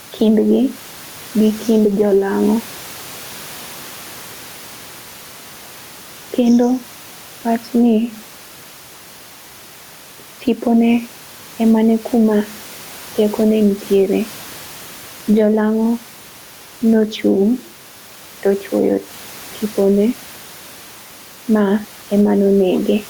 kindgi gi kind jolang'o, kendo wachni tipone ema ne kuma tekone nitiere. Jolang'o nochung' tochuoyo tipone ma ema nonege.